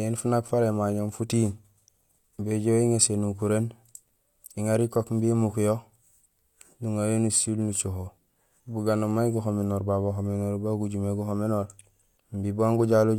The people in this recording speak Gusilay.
éni funak fara émañohoom futiiŋ, béjoow iŋéés énukuréén uŋaar ikook imbi imukuyo nuŋayo nusiil nucoho buganoom may guhoménor babu bahoménor ban gujumé guhoménor imbi bugaan gujalojoow